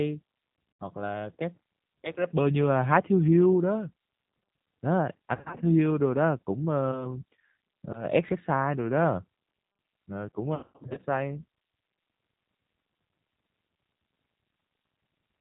hoặc là các các rapper như là Há Thiếu Hiếu đó đó anh Há Thiếu Hiếu rồi đó cũng uh, exercise rồi đó rồi cũng là không thể sai